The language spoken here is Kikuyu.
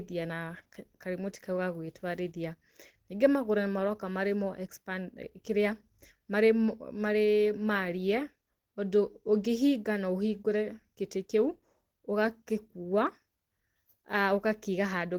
na karimoti kau ga gwĩtwarithia. Ningĩ magũrũ maroka me more expand kĩrĩa marĩ marĩ mariĩ ũndũ ũngĩhinga na ũhingũre gĩtĩ kĩu ũgagĩkuwa ũgakĩiga handũ